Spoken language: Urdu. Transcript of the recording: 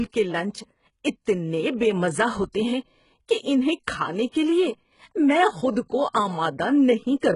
کے لنچ اتنے بے مزہ ہوتے ہیں کہ انہیں کھانے کے لیے میں خود کو آمادہ نہیں کر